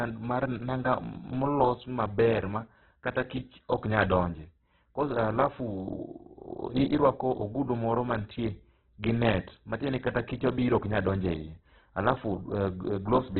nanga molos maber kata kich ok nyal donje alafu irwako ogudu moro mantie gi net matiendeni kata kich obiro to ok nyal donjo eiye. Alafu gloves be